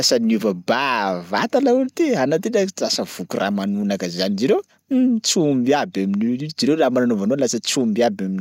lasa niova bavata laolo ty, anao ty ndraiky toa lasa voky ramanonaka zany, jereo um, tsy omby aby amin'io ry, jereo lamba nanaovanao lasa tsy omby aby amin'io.